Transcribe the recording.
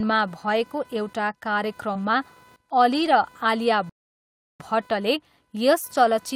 एन्डमा भएको एउटा कार्यक्रममा अली र आलिया भट्टले यस